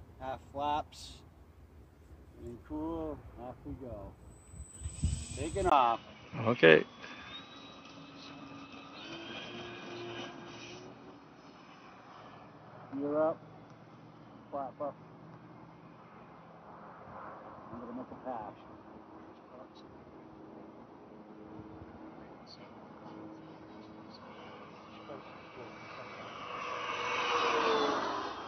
half flaps. And cool, off we go. Taking off. Okay. You're up. Flap up. I'm gonna make a pass.